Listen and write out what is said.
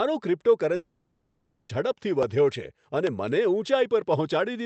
મારો ક્રિપ્ટોકરન્સી ઝડપથી વધ્યો છે અને મને ઉંચાઈ પર પહોંચાડી